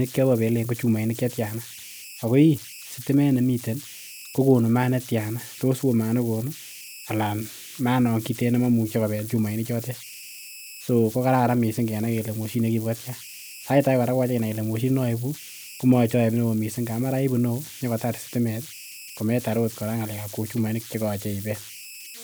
chobo belen ko chumoinik chetyana ako ih sitimet nemiten ih kokonu maat netyana toa woo maat nekonu anan maat nekiten nemomuche kobel chumoinik chotet so ko kararan kenai kele moshinit nekiibu kotyan sait age kora koyoche inai kole moshinit noibi komoyoche oib neoo missing amun mara iibu neoo konyokotar stimet kometar ot ng'alek ab chumoinik chekoyoche ibel